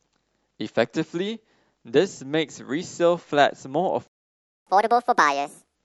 effectively this makes resale flats more affordable for buyers